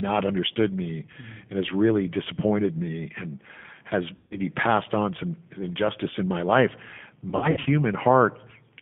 not understood me mm-hmm. and has really disappointed me and has maybe passed on some injustice in my life, my human heart